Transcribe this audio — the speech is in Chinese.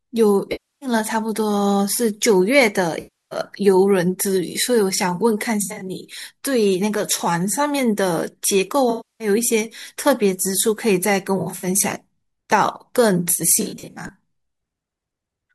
有了，差不多是九月的游轮之旅，所以我想问看一下你对那个船上面的结构有一些特别之处，可以再跟我分享到更仔细一点吗？